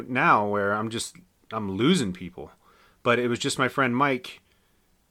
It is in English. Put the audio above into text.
now where I'm just, I'm losing people but it was just my friend Mike